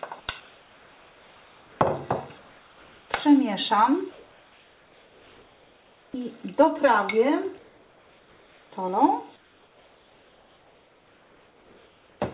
Przemieszam i doprawię solą